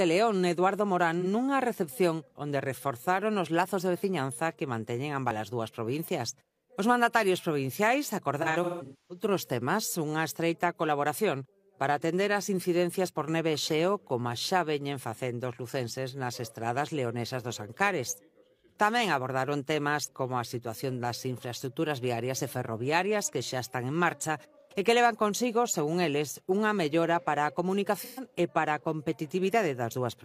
de León, Eduardo Morán, nunha recepción onde reforzaron os lazos de veciñanza que manteñen ambas as dúas provincias. Os mandatarios provinciais acordaron, entre outros temas, unha estreita colaboración para atender as incidencias por neve e xeo como xa veñen facendo os lucenses nas estradas leonesas dos Ancares. Tamén abordaron temas como a situación das infraestructuras viarias e ferroviarias que xa están en marcha e que levan consigo, según eles, unha mellora para a comunicación e para a competitividade das dúas